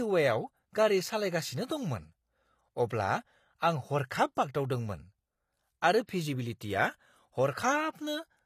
फ्रीवेआव गारि सालायगासिनो दंमोन अब्ला आं हरखाब बाग्दावदोंमोन आरो भिजिबिलिटिआ हरखाबनो